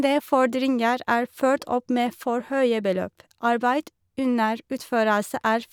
Kundefordringer er ført opp med for høye beløp, arbeid under utførelse er